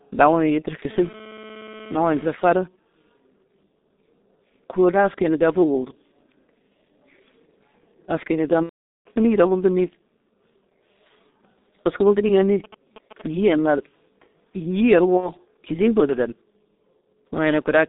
daaŋoo ini tira kisig daaŋoo ini tira fariŋ kôoli aski ini daa aski ini daa ini jillar mundu ru daa niig. Askumu diri ginna nii îyi yeniŋoo gizii bur didin. Mire ina kura